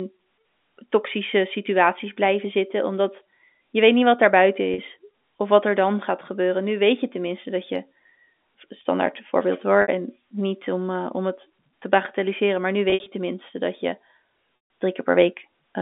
toxische situaties blijven zitten. Omdat je weet niet wat daar buiten is. Of wat er dan gaat gebeuren. Nu weet je tenminste dat je, standaard voorbeeld hoor, en niet om, eh, om het te bagatelliseren, maar nu weet je tenminste dat je drie keer per week